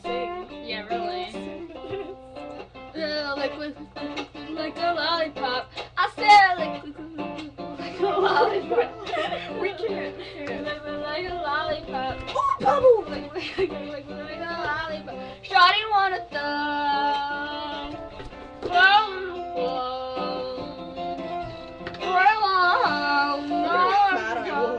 sing. Yeah, really. yeah, like, like, like a lollipop. I said like, like a lollipop. we can't. Like, a lollipop. Oh, bubble! like, like, like, like alley, but Shotty want a thumb. Whoa, whoa. Whoa,